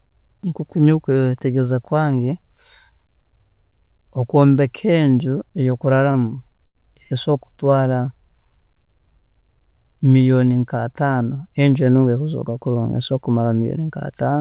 nkoku nyowe mukwetegeereza kwange, okwombeka enju eyokuraaramu esobola kutwaara million nka ataano, enju enungi eyeekuzooka kulungi, esobola kumaraho million nka ataano,